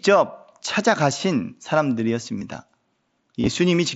직접 찾아가신 사람들이었습니다. 예수님이